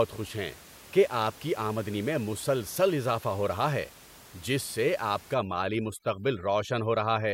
خوش ہیں کہ آپ کی آمدنی میں مسلسل اضافہ ہو رہا ہے، جس سے آپ کا مالی مستقبل روشن ہو رہا ہے!